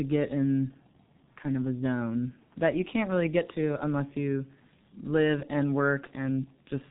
get in kind of a zone that you can't really get to unless you live and work and just